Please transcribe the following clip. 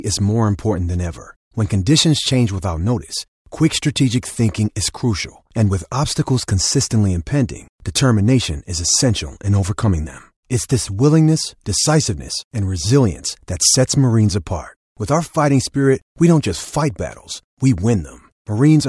is more important than ever. When conditions change without notice, quick strategic thinking is crucial. And with obstacles consistently impending, determination is essential in overcoming them. It's this willingness, decisiveness, and resilience that sets Marines apart. With our fighting spirit, we don't just fight battles, we win them. Marines